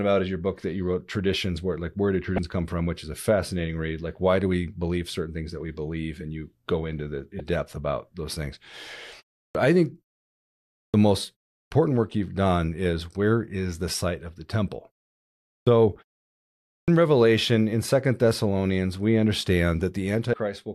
about is your book that you wrote, Traditions, where like where do traditions come from, which is a fascinating read. Like why do we believe certain things that we believe, and you go into the depth about those things. I think the most important work you've done is where is the site of the temple? So in Revelation, in Second Thessalonians, we understand that the Antichrist will